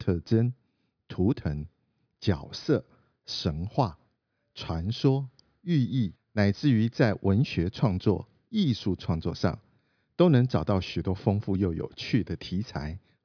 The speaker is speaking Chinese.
特征、图腾、角色、神话、传说、寓意，乃至于在文学创作、艺术创作上，都能找到许多丰富又有趣的题材